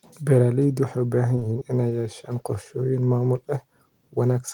Beeraleydu waxay u baahan yihiin inay yeeshaan qorshooyin maamul oo wanaagsan